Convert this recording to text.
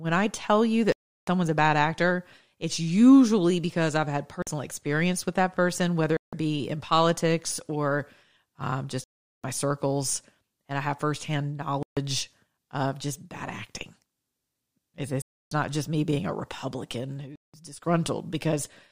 when I tell you that someone's a bad actor, it's usually because I've had personal experience with that person, whether it be in politics or um, just in my circles, and I have firsthand knowledge of just bad acting. It's, it's not just me being a Republican who's disgruntled because